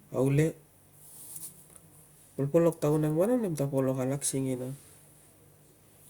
au le, polpolok i taun ang vanang, nemta polok alak singina.